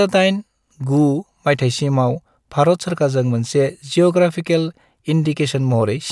2008-09 मायथायसिमाव भारत सोरखारजों मोनसे जीअ'ग्राफिकेल इन्दिकेशन महरै